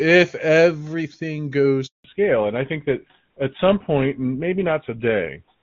if everything goes scale, and I think that at some point, and maybe not today,